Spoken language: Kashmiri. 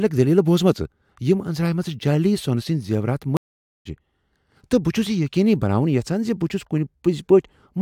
دٔلیٖلہٕ بوزمژٕ یم انزٲنی منز جعلی سونہٕ سندِ زیورات ملۍ چھِ ،تہٕ بہٕ چھس یہِ یقینی بناوُن یژھان زِ بہٕ چھُس كُنہِ پٔزۍ پٲٹھۍ